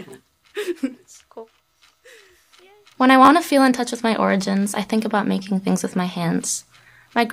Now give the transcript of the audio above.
When I want to feel in touch with my origins, I think about making things with my hands. My